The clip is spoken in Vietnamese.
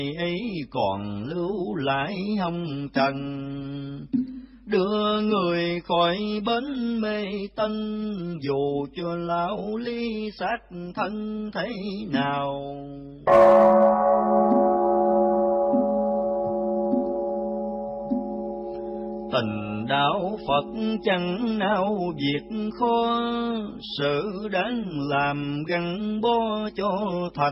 ấy còn lưu lại hồng trần. Đưa người khỏi bến mê tân, dù cho lão ly xác thân thế nào. tình đạo Phật chẳng nào việc khó, sự đáng làm gắn bó cho